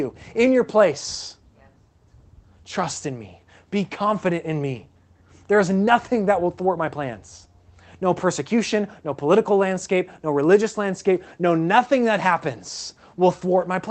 you in your place. Trust in me. Be confident in me. There is nothing that will thwart my plans. No persecution, no political landscape, no religious landscape, no nothing that happens will thwart my